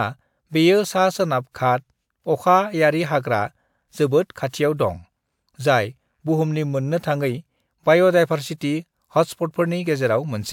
बेयो सा सोनाब घाट अखायारिहाग्रा जोबोद खाथियाव दं, जाय बुहुमनि मोन्नो थाङै बाय'दायभारसिटी हॉटस्पॉटफोरनि गेजेराव मोनसे।"